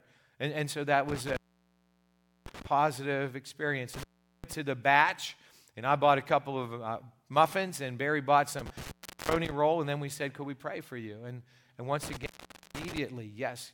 And, and so that positive experience. to the batch, and I bought a couple of uh, muffins, and Barry bought some roll, and then we said, Could we pray for you? And and once immediately, yes,